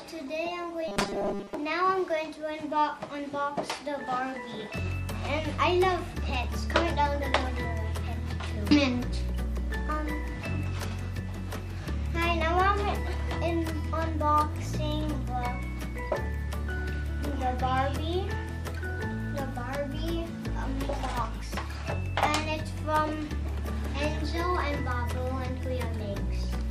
today I'm going to, now I'm going to unbo unbox the Barbie. And I love pets. Comment down below if you love pets too. Mint. um, hi, now I'm in unboxing the, the Barbie, the Barbie um, box. And it's from Enzo and Babu.